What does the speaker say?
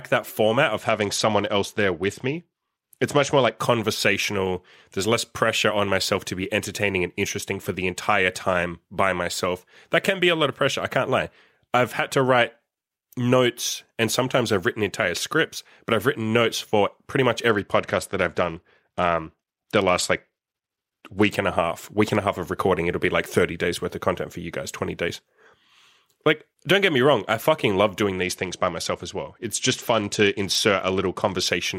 that format of having someone else there with me. It's much more like conversational. There's less pressure on myself to be entertaining and interesting for the entire time by myself. That can be a lot of pressure. I can't lie. I've had to write notes, and sometimes I've written entire scripts, but I've written notes for pretty much every podcast that I've done um, the last like week and a half, week and a half of recording. It'll be like 30 days worth of content for you guys, 20 days. Like, don't get me wrong, I fucking love doing these things by myself as well. It's just fun to insert a little conversational,